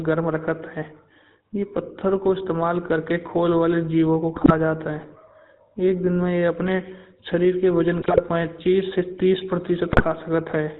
गरम रखत ह। ये पत्थर को इस्तेमाल करके खोल वाले जीवो को खा जात ह। एक दिन मा येह अपने सरिर के बजान का पच्चीस से तीस प्रतिशत तक खा सकत ह।